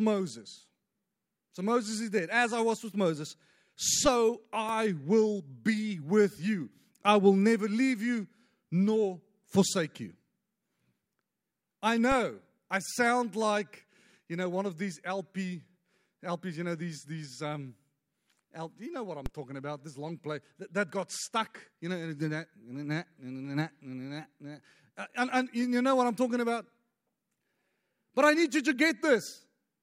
Moses. So Moses is dead. As I was with Moses, so I will be with you. I will never leave you nor forsake you. I know I sound like, you know, one of these LP, LPs, you know, these, these, um, do you know what I'm talking about? This long play that, that got stuck, you know, uh, and, and you know what I'm talking about? But I need you to get this